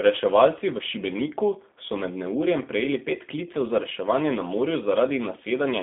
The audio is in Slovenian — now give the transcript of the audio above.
Reševalci v Šibeniku so med neurjem prejeli pet klicev za reševanje na morju zaradi nasedanja